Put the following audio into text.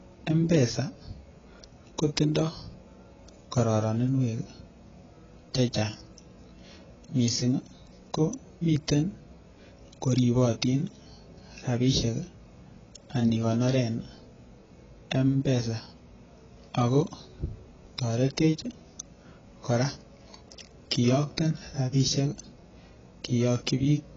konereet ap rapisheek ako taritech kora kiyaktee rapisheek